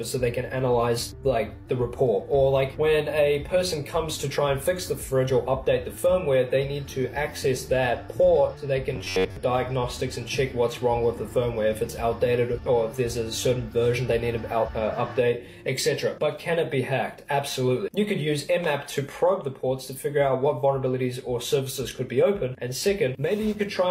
so they can analyze like the report. Or like when a person comes to try and fix the fridge or update the firmware, they need to access that port so they can check the diagnostics and check what's wrong with the firmware if it's outdated or if there's a certain version they need to out, uh, update, etc. But can it be hacked? Absolutely. You could use Nmap to probe the ports to figure out what vulnerabilities or services could be open. And second, maybe you could try